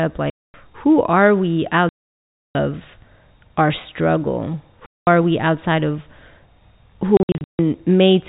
up, like, who are we of our struggle? are we outside of who we've been made